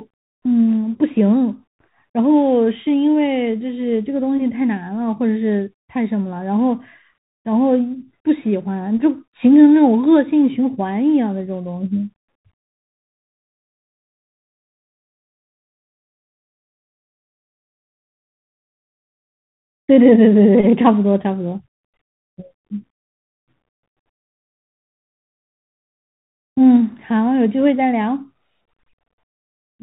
嗯不行，然后是因为就是这个东西太难了，或者是太什么了，然后然后一不喜欢，就形成那种恶性循环一样的这种东西。对对对对对，差不多差不多。嗯，好，有机会再聊。